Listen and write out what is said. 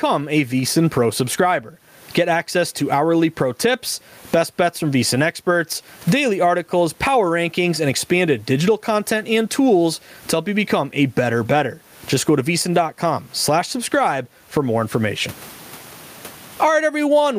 become a VSiN Pro subscriber. Get access to hourly pro tips, best bets from VSiN experts, daily articles, power rankings, and expanded digital content and tools to help you become a better better. Just go to VSiN.com slash subscribe for more information. All right, everyone,